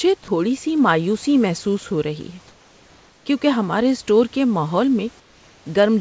تھوڑی سی مایوسی محسوس ہو رہی ہے کیونکہ ہمارے اسٹور کے ماحول میں گرم